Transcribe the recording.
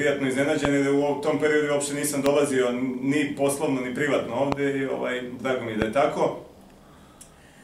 prijatno iznenađen jer u tom periodu uopšte nisam dolazio ni poslovno ni privatno ovde i ovaj, drago mi je da je tako.